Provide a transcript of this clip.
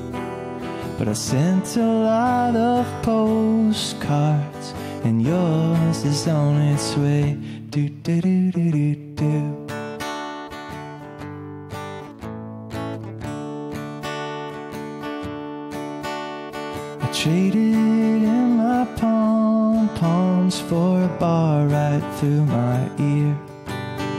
But I sent a lot of postcards, and yours is on its way. Do, do, do, do, do, do. I traded palms for a bar right through my ear.